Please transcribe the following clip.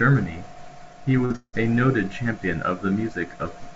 Germany, he was a noted champion of the music of